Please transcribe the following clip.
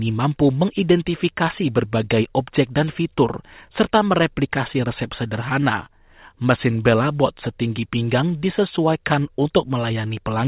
ini mampu mengidentifikasi berbagai objek dan fitur, serta mereplikasi resep sederhana. Mesin bela bot setinggi pinggang disesuaikan untuk melayani